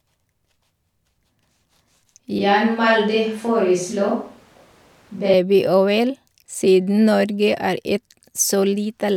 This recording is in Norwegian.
Jan Malde foreslo "Babyoil", siden Norge er et så lite